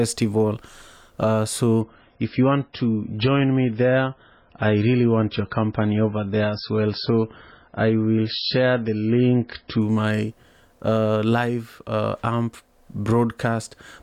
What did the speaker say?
Festival. Uh, so if you want to join me there, I really want your company over there as well. So I will share the link to my uh, live uh, AMP broadcast,